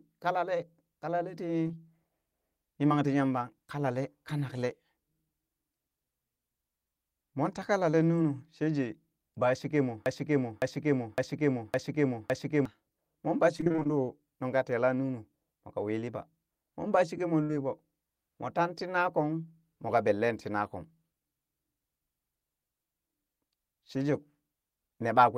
kalale, kalale ti yimangti yamba kalale kanak lee, mon taa kalale nunu shejee baa sheke mon baa sheke moo lo nungka tella nunu moka wi liɓaa moon ba shekee mon lwe ɓoo mo tan tii nakong moka bellee tii nakong sheje nee ba